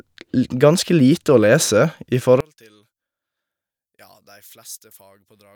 ldn Ganske lite å lese i forhold til, ja, de fleste fag på Dragvoll.